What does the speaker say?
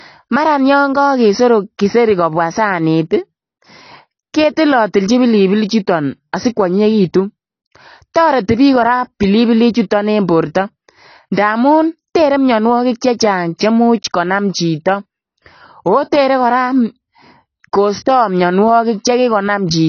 maran yin kokesorok kiseri kobwaa sanit ii ketilotilchin pilipilichuton asikwonyinyekit, toreti bik koraa pilipilichuton en borto ndamun tere mionuokik chechang chemuch konam chito oo tere koraa kosto mionuokik chekikonam